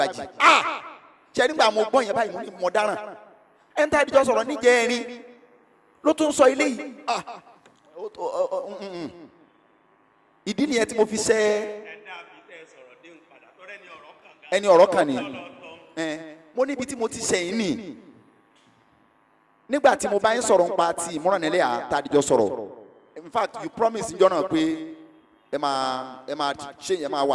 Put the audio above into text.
ah ṣe nígbà mo gbọ́ yẹn báyìí mo ní mọ̀ dáràn ẹni tá a dìjọ sọ̀rọ̀ níjẹ́ ẹ̀rin ló tún sọ ilé yìí ah, mm, mm, mm. ìdí nìyẹn tí mo fi ṣe ẹni ọ̀rọ̀ kan ni mo níbi tí mo ti ṣẹ̀yìn nì nígbà tí mo bá ń sọ̀rọ̀ nípa ti ìmúranilẹ̀ àtàdìjọ sọ̀rọ̀ in fact you promise njọ́ náà pé ẹ máa ẹ máa change ẹ máa wà